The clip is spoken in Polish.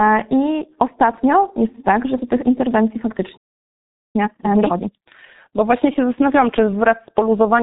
E, I ostatnio jest tak, że do tych interwencji faktycznie e, nie dochodzi. Bo właśnie się zastanawiałam, czy wraz z poluzowaniem